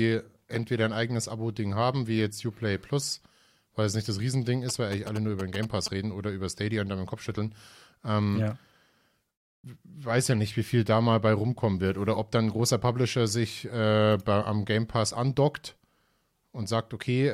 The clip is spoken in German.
die entweder ein eigenes Abo-Ding haben, wie jetzt Uplay Plus, weil es nicht das Riesending ist, weil eigentlich alle nur über den Game Pass reden oder über Stadia und dann mit dem Kopf schütteln. Ähm, ja weiß ja nicht, wie viel da mal bei rumkommen wird oder ob dann ein großer Publisher sich äh, bei, am Game Pass andockt und sagt, okay,